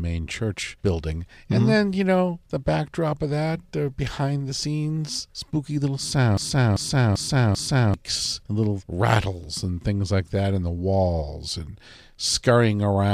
main church building. And mm-hmm. then, you know, the backdrop of that, uh, behind the scenes, spooky little sounds, creaks, little rattles, and things like that in the walls, and scurrying